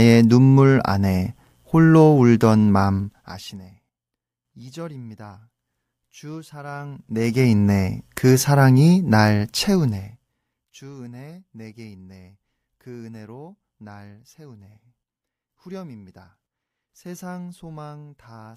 나의 눈물 안에 홀로 울던 맘 아시네. 2절입니다. 주 사랑 내게 있네, 그 사랑이 날 채우네, 주 은혜 내게 있네, 그 은혜로 날 세우네. 후렴입니다. 세상 소망 다